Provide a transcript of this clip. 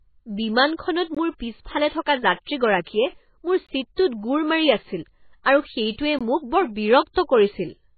বিমানখনত মোৰ পিছফালে থকা যাত্ৰীগৰাকীয়ে মোৰ ছীটটোত গোৰ মাৰি আছিল আৰু সেইটোৱে মোক বৰ বিৰক্ত কৰিছিল।